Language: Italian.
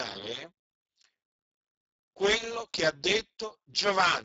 quello che ha detto Giovanni.